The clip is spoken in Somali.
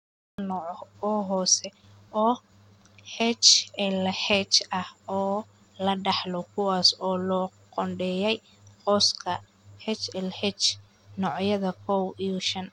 nooc oo hoose oo HLH ah oo la dhaxlo kuwaas oo loo qoondeeyay qoyska HLH, noocyada kow iyo shan.